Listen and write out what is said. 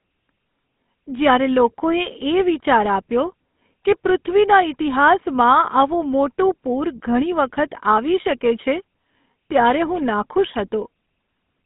જ્યારે લોકોએ એ વિચાર આપ્યો કે પૃથ્વીના ઇતિહાસમાં આવું મોટું પૂર ઘણી વખત આવી શકે છે, ત્યારે હું નાખુશ હતો.